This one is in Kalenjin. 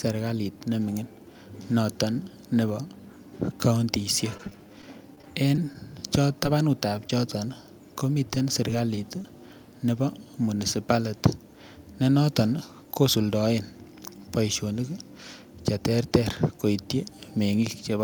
serkalit nemingin noton nebo kauntisiek en tabanut ab choton komiten serkalit nebo municipality ne noton kosuldaen boisinik Che terter koityi mengik chebo